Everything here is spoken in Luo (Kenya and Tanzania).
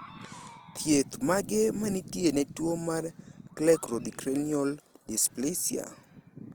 Thieth mage manitiere ne tuo mar cleidocranial dysplasia?